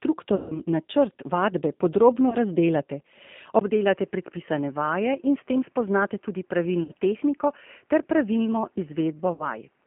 inštruktorjem načrt vadbe podrobno razdelate, obdelate predpisane vaje in s tem spoznate tudi pravilno tehniko ter pravilno izvedbo vaj.